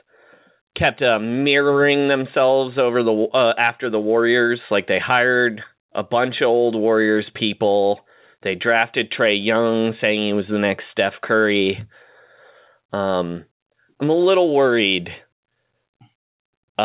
kept uh, mirroring themselves over the uh, after the Warriors, like they hired a bunch of old Warriors people. They drafted Trae Young, saying he was the next Steph Curry. Um, I'm a little worried